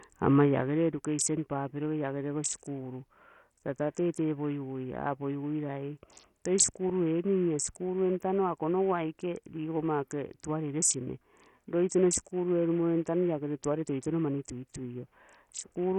Ama lagere education papiroge lagere ogo skul tata tetepogigui apogigui lai toi skul eenim, ia skul entano ia nogu aike logomma taau lasine, loi touno skul eramoru etano lagere tuare toitouno mani tuitui skul.